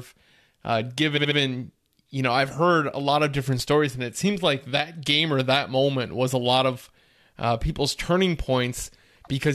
uh, given, you know, I've heard a lot of different stories, and it seems like that game or that moment was a lot of uh, people's turning points because